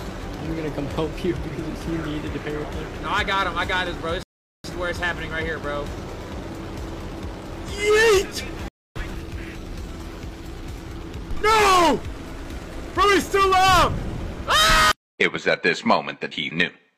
I'm gonna come help you because you needed to pay No, I got him. I got this, bro. This is where it's happening right here, bro. Yeet! No! Bro, he's still up! Ah! It was at this moment that he knew.